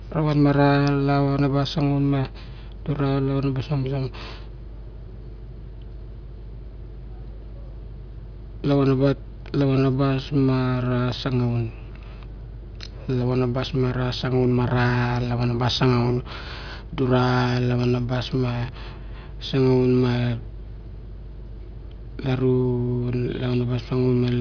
Ravat ma ra lavanabas sangaun ma dura lavanabas ma lavanabat lavanabas mara sangaun lavanabas mara sangaun ma ra lavanabas sangaun dura lavanabas ma sangaun ma larun lavanabas sangaun ma